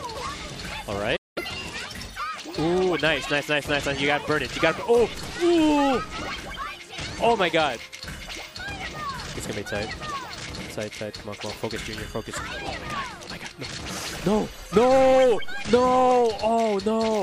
All right. Ooh, nice, nice, nice, nice, nice. You got burned. You got oh, ooh, oh my God. It's gonna be tight. Tight, tight. Come on, come on. Focus, Junior. Focus. Oh my God. Oh my God. No, no, no. Oh no.